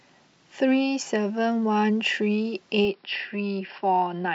three seven one three eight three four